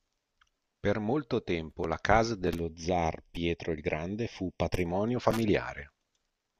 Per molto tempo la Casa dello Zar Pietro il Grande fu “patrimonio familiare”.